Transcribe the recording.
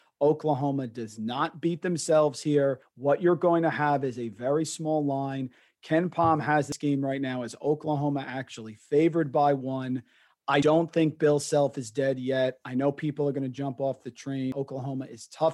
Oklahoma does not beat themselves here. What you're going to have is a very small line. KenPom has this game right now as Oklahoma actually favored by one. I don't think Bill Self is dead yet. I know people are going to jump off the train. Oklahoma is tough